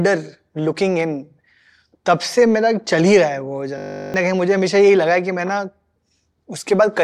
looking in तब से मेरा चल ही रहा है वो जो ना कहीं मुझे हमेशा यही लगा है कि मैं ना उसके बाद